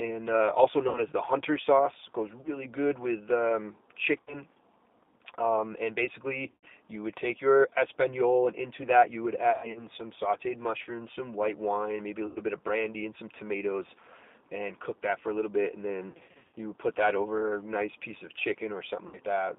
and uh, also known as the hunter sauce. Goes really good with um, chicken. Um, and basically, you would take your espagnole, and into that you would add in some sautéed mushrooms, some white wine, maybe a bit of brandy, and some tomatoes, and cook that for a little bit, and then you put that over a nice piece of chicken or something like that.